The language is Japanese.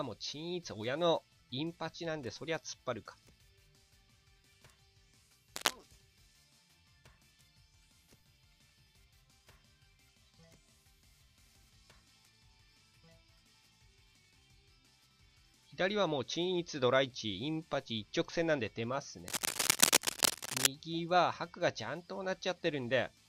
もうチンイツ、親のインパチなんで、そりゃ突っ張るか。左はもう鎮一、ドライチ、インパチ一直線なんで出ますね。右は白がちゃんとなっちゃってるんで、